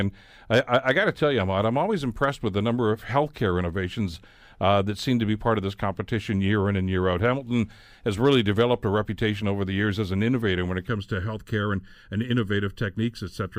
And I, I, I got to tell you, Ahmad, I'm always impressed with the number of healthcare innovations uh, that seem to be part of this competition year in and year out. Hamilton has really developed a reputation over the years as an innovator when it comes to healthcare and, and innovative techniques, etc.